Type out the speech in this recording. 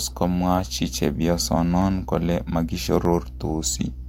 komwachii chepiosanon kole magishorortosii???